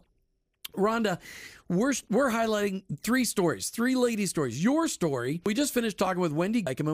Rhonda, we're we're highlighting three stories, three lady stories. Your story, we just finished talking with Wende Geikema, and